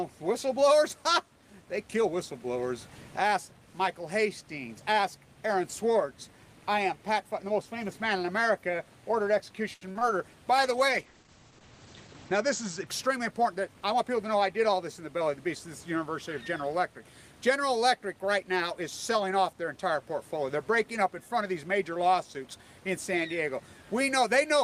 whistleblowers. they kill whistleblowers. Ask Michael Hastings. Ask Aaron Swartz. I am Pat Fl the most famous man in America, ordered execution murder. By the way, now this is extremely important that I want people to know I did all this in the belly of the beast. This is the University of General Electric. General Electric right now is selling off their entire portfolio. They're breaking up in front of these major lawsuits in San Diego. We know, they know,